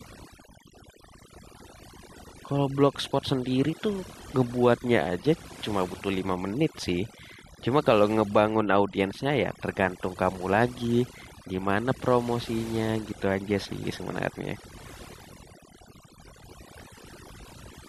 kalau blogspot sendiri tuh ngebuatnya aja cuma butuh lima menit sih. Cuma kalau ngebangun audiensnya ya tergantung kamu lagi, gimana promosinya gitu aja sih sebenarnya.